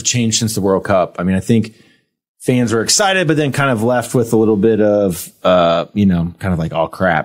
changed since the World Cup. I mean I think fans were excited but then kind of left with a little bit of uh you know kind of like oh crap